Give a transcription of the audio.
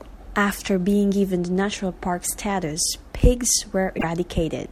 After being given the Natural Park status, pigs were eradicated.